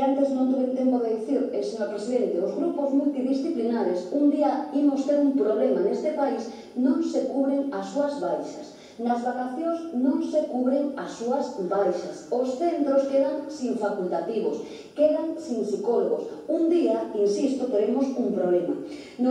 antes non tuve tempo de dicir, e, eh, señor presidente, os grupos multidisciplinares un día imos ter un problema neste país, non se cubren as súas baixas. Nas vacacións non se cubren as súas baixas. Os centros quedan sin facultativos, quedan sin psicólogos. Un día, insisto, teremos un problema. Nos